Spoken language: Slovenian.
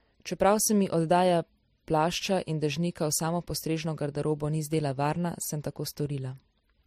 Čeprav se mi oddaja plašča in dežnika v samopostrežno garderobo ni zdela varna, sem tako storila.